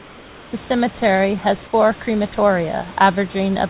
The cemetery has four crematoria averaging